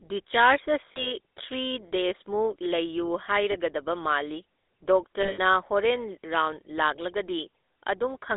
discharge ꯑꯁꯤ three ꯗꯦꯁꯃꯨꯛ ꯂꯩꯌꯨ ꯍꯥꯏꯒꯗꯕ ꯃꯥꯜꯂꯤ, ꯗꯣꯛꯇꯔꯅ ꯍꯣꯔꯦꯟ ꯔꯥꯎꯟ ꯂꯥꯛꯂꯒꯗꯤ ꯑꯗꯨꯝ